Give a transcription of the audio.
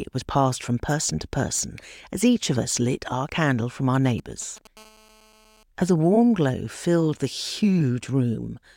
it was passed from person to person as each of us lit our candle from our neighbour's. As a warm glow filled the huge room,